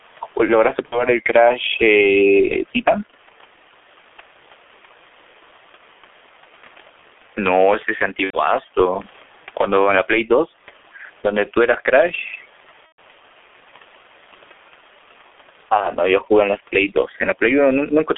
¿Lograste probar el Crash eh, Titan? No, ese es antiguazo, cuando en la Play 2, donde tú eras Crash, ah, no, yo jugué en las Play 2, en la Play 1, nun- nunca